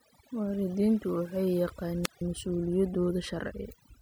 Waalidiintu waxay yaqaaniin mas'uuliyadooda sharci.